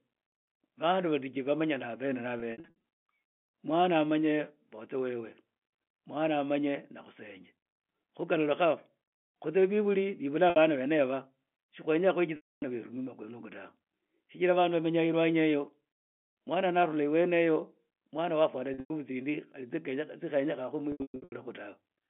bana badiriji bamanyana bene na bene mwana amanye mbozo webe mwana amanye nakhusenye khu khaolekha khunyi biburi khwibula bana bene yaba si khwenya khwikitsa bene aba mwima gwene yigu shijira bana bamenya ilwanyi eyo mwana na arhula eyo yafwala tsinguvu tsinde rsia khenyekha mwibuli olole tawe